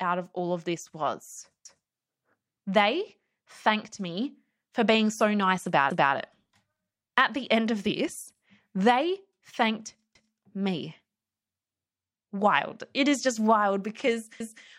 out of all of this was? They thanked me for being so nice about it. At the end of this, they thanked me. Wild. It is just wild because